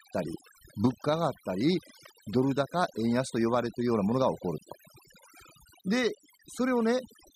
たり物価が上がったりドル高円安と呼ばれているようなものが起こると。でそれをね